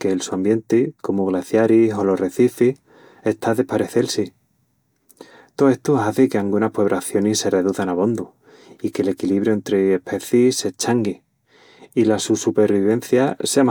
el su ambienti, comu glaciaris o los recifis, está a desparecel-si. Tó estu hazi que angunas puebracionis se reduçan abondu i que l'equilibriu entri especiis s'eschangui i la su supervivencia sea